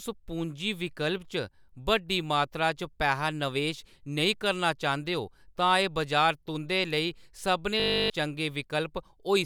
पूंजी विकल्प च बड्डी मात्तरा च पैहा नवेश नेईं करना चांह्‌‌‌दे ओ, तां एह्‌‌ बजार तुंʼदे लेई सभनें चंगे विकल्प होई